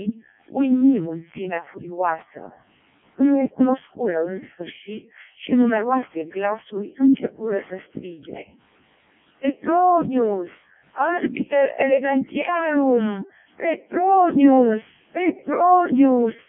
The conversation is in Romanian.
lui uimi mulțimea furioasă. Îl recunoscură în sfârșit și numeroase glasuri începură să strige. Petronius! Arbiter elegantiarum! Petronius! Petronius!